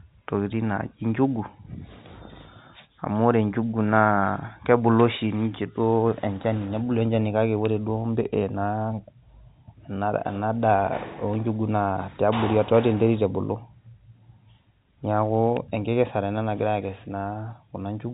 tokitin naaji njugu. Amu ore njugu naa kebulu oshi ninche duoo enchani, nebulu enchani kake koreduo naa enadaa oonjugu naa tiabori tiatua enterit ebulu. Neaku enkikesare ena naagirai aakes naa kuna  njugu